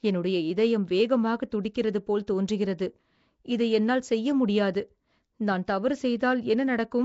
என்னுடைய இதயம் வேகமாகத் துடிக்கிறதுபோல் தோன்றுகிறது. இதை என்னால் செய்ய முடியாது. நான் தவறு செய்தால் என்ன நடக்கும்?